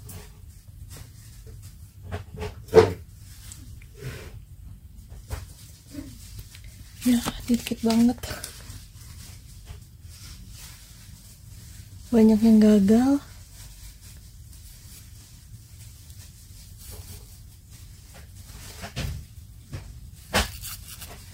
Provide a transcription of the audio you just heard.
ya dikit banget banyak yang gagal